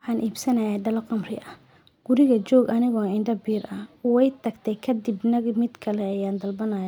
Waxaan iibsan lahaa dhalo khamri ah, guriga joog anigoo indho bir ah, way tagtay - ka dibna mid kale ayaan dalbanayaa.